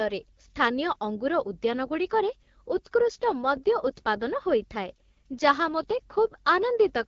ସ୍ଥାନୀୟ ଅଙ୍ଗୁର ଉଦ୍ୟାନଗୁଡ଼ିକରେ ଉତ୍କୃଷ୍ଟ ମଦ୍ୟ ଉତ୍ପାଦନ ହୋଇଥାଏ, ଯାହା ମୋତେ ଖୁବ୍ ଆନନ୍ଦିତ